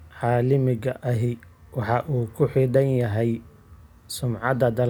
caalamiga ahi waxa uu ku xidhan yahay sumcadda